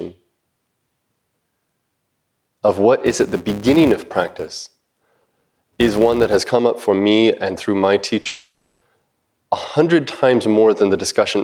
of what is at the beginning of practice is one that has come up for me and through my teachers a hundred times more than the discussion